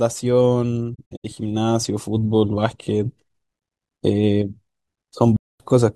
Natación, eh, gimnasio, fútbol, básquet, eh, son cosas,